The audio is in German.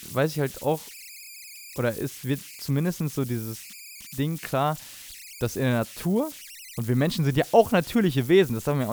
weiß ich halt auch, oder es wird zumindest so dieses Ding klar, dass in der Natur, und wir Menschen sind ja auch natürliche Wesen, das darf man ja auch